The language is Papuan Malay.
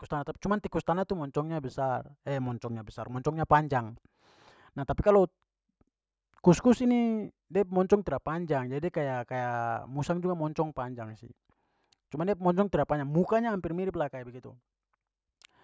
tikus tanah, tapi cuman tikus tanah tu moncongnya besar, eh, moncongnya besar, moncongnya panjang. Nah, tapi kalo kuskus ini de pu moncong tra panjang, jadi de kayak- kayak musang juga moncong panjang sih cuman da pu moncong tra panjang. Mukanya hampir mirip lah kayak begitu.